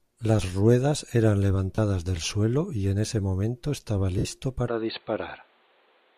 Las ruedas eran levantadas del suelo y en ese momento estaba listo para disparar.